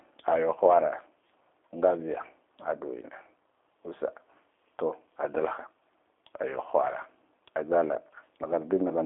ayo whara ngabiya a ɗuwa ina use to a dalha to ayo whera a dala niga adi nigna